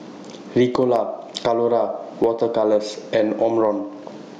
Ricola Colora Water Colours and Omron